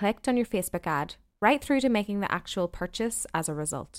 clicked on your Facebook ad right through to making the actual purchase as a result.